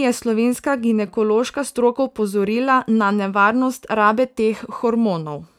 je slovenska ginekološka stroka opozorila na nevarnost rabe teh hormonov.